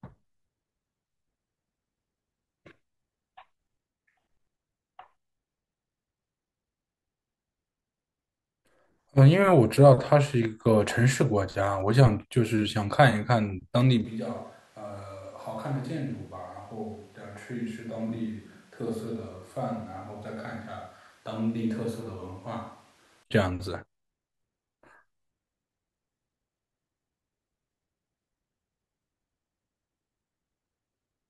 嗯，因为我知道它是一个城市国家，我想就是想看一看当地比较呃好看的建筑吧，然后呃吃一吃当地特色的饭，然后再看一下当地特色的文化，这样子。